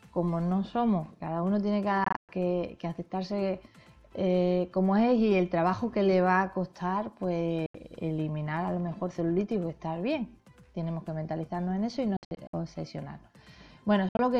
como no somos. Cada uno tiene que, aceptarse eh, como es y el trabajo que le va a costar pues eliminar a lo mejor celulitis o pues, estar bien. Tenemos que mentalizarnos en eso y no obsesionarnos. Bueno, solo